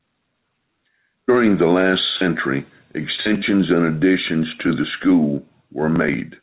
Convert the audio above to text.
During the last century extensions and additions to the school were made.